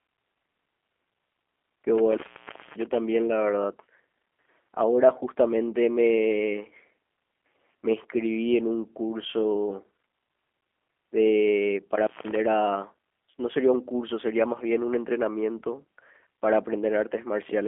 Qué también la verdad. Ahora justamente me, me inscribí en un curso de, para aprender a... No sería un curso, sería más bien un entrenamiento para aprender artes marciales.